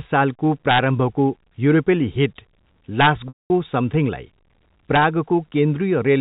सालको प्रारम्भको युरोपेली हिट लास्गोको समथिङलाई प्रागको केन्द्रीय रेल